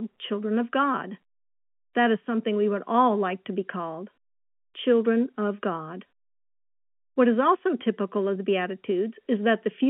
children of God. That is something we would all like to be called children of God. What is also typical of the Beatitudes is that the few